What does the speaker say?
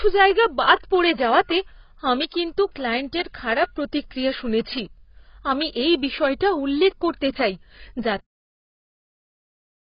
জায়গা বাদ পড়ে যাওয়াতে আমি কিন্তু ক্লায়েন্টের খারাপ প্রতিক্রিয়া শুনেছি। আমি এই বিষয়টা উল্লেখ করতে চাই যাতে তাদের সন্তুষ্টি আর